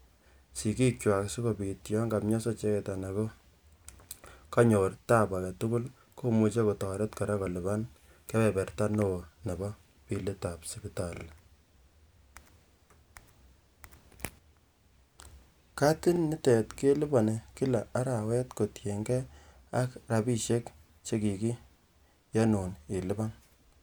sigiikkwak sikobit yon komionso icheket anan ko konyor tabu aketukul komuche kora kotoret kora kolipan keberberta newoo nebo bilit ab sibitali katit nitet keliponi kila arawet kotiengei ak rapisiek chekikiyonun ilipan